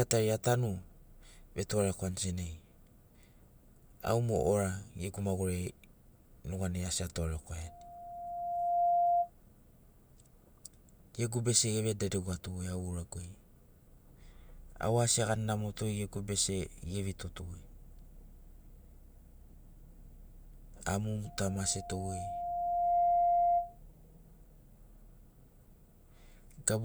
tai atanu vetugarekwani sena au mo ora gegu maguri nuganai asi atugarekwaiani gegu bese evededegwato au uraguai au asi agani namoto gegu bese evitoto amumuta maseto goi gabugu